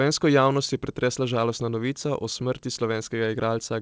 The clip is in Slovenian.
Slovensko javnost je pretresla žalostna novica o smrti slovenskega igralca